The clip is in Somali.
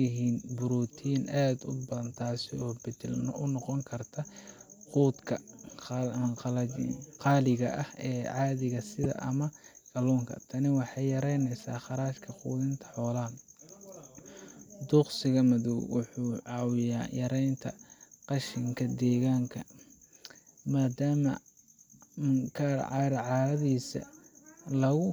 leeyihiin borotiin aad u badan, taasoo beddel u noqon karta quudka qaaliga ah ee caadiga ah sida soy ama kalluun bur. Tani waxay yareyneysaa kharashka quudinta xoolaha. Duqsiga madow wuxuu caawiyaa yaraynta qashinka deegaanka, maadaama caaradiisa lagu